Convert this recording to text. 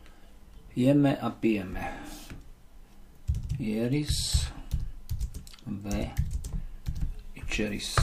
Yeme apiyeme. Yeriz ve içeriz.